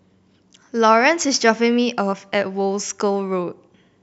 Lawerence is dropping me off at Wolskel Road